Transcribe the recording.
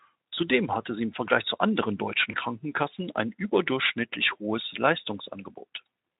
Zudem hatte sie im Vergleich zu anderen deutschen Krankenkassen ein überdurchschnittlich hohes Leistungsangebot.